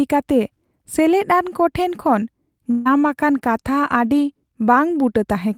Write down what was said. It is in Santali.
ᱠᱟᱛᱮ ᱥᱮᱞᱮᱫ ᱟᱱ ᱠᱚ ᱴᱷᱮᱱ ᱠᱷᱚᱱ ᱧᱟᱢ ᱟᱠᱟᱱ ᱠᱟᱛᱷᱟ ᱟᱹᱰᱤ ᱵᱟᱝᱼᱵᱩᱴᱟᱹ ᱛᱟᱦᱮᱸ